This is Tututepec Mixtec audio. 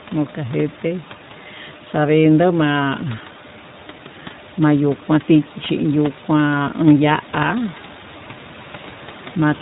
molcajeté xavindo ma'a mayuu kuan tichi yuu kuán, no'o ya'á